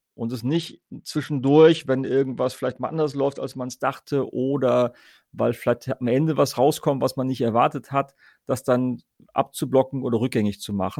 und es nicht zwischendurch, wenn irgendwas vielleicht mal anders läuft, als man es dachte, oder weil vielleicht am Ende was rauskommt, was man nicht erwartet hat, das dann abzublocken oder rückgängig zu machen,